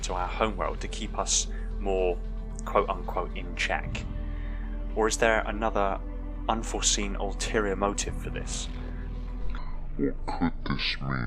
to our homeworld to keep us more quote unquote in check? Or is there another unforeseen ulterior motive for this? What could this mean